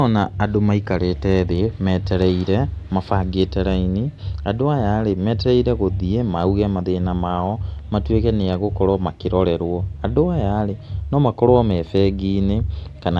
andũ maikarĩte thĩ, metereire mabangĩte raini, andũ aya rĩ, metereire gũthiĩ mauge mathĩna mao, matũike nĩ agũkorwo makĩrorerwo, andũ aya rĩ no makorwo me bengi-inĩ kana